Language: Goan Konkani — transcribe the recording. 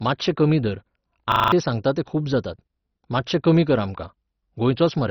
मातशें कमी धर, सांगतां ते खूब जातात, मातशे कमी कर आमकां, गोंयचोच मरे